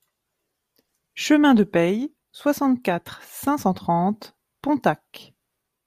Chemin de Pey, soixante-quatre, cinq cent trente Pontacq